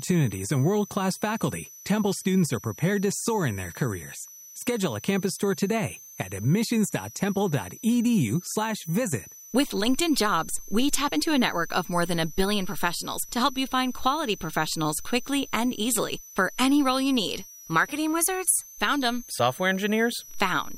opportunities and world class faculty, Temple students are prepared to soar in their careers. Schedule a campus tour today at admissions.temple.edu/slash visit. With LinkedIn Jobs, we tap into a network of more than a billion professionals to help you find quality professionals quickly and easily for any role you need. Marketing wizards? Found them. Software engineers? Found.